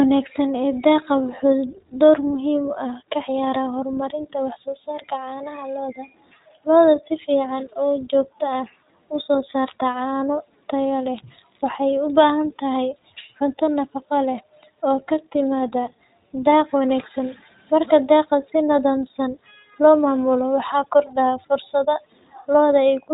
wanaagsan ee deeqa wuxu door muhiim ah kaciyaara horumarinta wax soo sarka caanaha loo'da, loo'da si ficaan oo jogto ah u soo sarta caano Taya leh, waxay ubahantahay cunto nafaqa leh oo ka yimaada deeq wannagsan, marka deeqa si nimadsan loo maamulo waxa kordha fursada loo'da ay